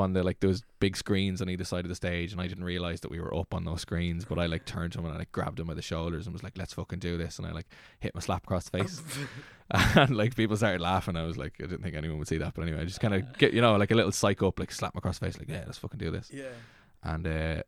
on the like those big screens on either side of the stage, and I didn't realize that we were up on those screens. But I like turned to him and I like grabbed him by the shoulders and was like, "Let's fucking do this!" And I like hit my slap across the oh, face, and like people started laughing. I was like, I didn't think anyone would see that, but anyway, I just kind of get you know like a little psych up, like slap across the face, like yeah, let's fucking do this. Yeah. And uh,